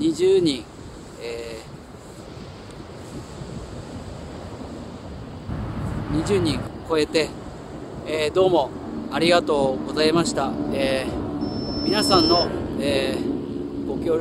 20人、えー、20人超えて、えー、どうもありがとうございました、えー、皆さんの、えー、ご協